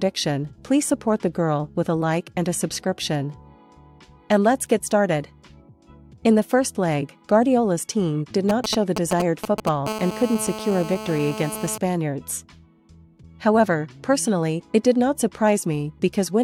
prediction, please support the girl with a like and a subscription. And let's get started. In the first leg, Guardiola's team did not show the desired football and couldn't secure a victory against the Spaniards. However, personally, it did not surprise me because